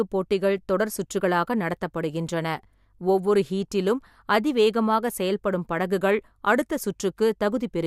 போட்டிகள் தொடர் சுற்றுகளாக நடத்தப்படுகின்றன, ஒவ்வொரு ஹீட்டிலும் அதிவேகமாக செயல்படும் படகுகள் அடுத்த சுற்றுக்கு தகுதி